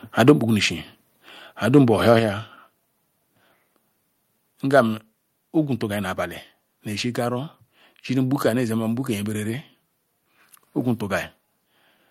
hatum kpugu nishi nhedum bu ohia ohia ngam ogutugai na-abali neshi karu nshi mgbuka ne-eze mbgu nyeke berele ogutugai